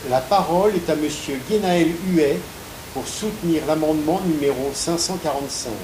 La parole est à Monsieur Guénhaël Huet, pour soutenir l’amendement numéro cinq cent quarante-cinq.